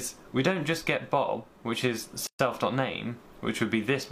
we don't just get Bob, which is self.name, which would be this